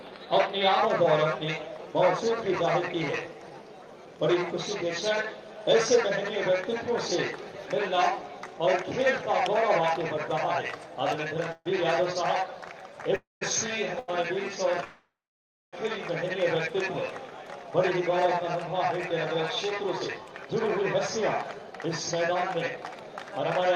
اپنی کی ہے اور ان کسی دیشن ایسے مہنی ورکتوں سے ملنا اور کھیل کا گورا واقع بڑھ رہا ہے آدم دھرمیر جی یادو صاحب ایسی ہمارے بیس اور کھیل مہنی ورکتوں بڑی ہی گورا کا نمحہ ہے کہ اگر شیطروں سے جنہوں ہوئی حسیاں اس میدان میں اور ہمارے